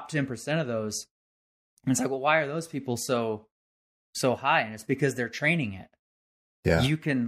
10% of those and it's like, well, why are those people so so high? And it's because they're training it. Yeah. You can